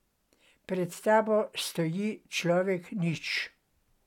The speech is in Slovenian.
Pred tabo stoji človek nič.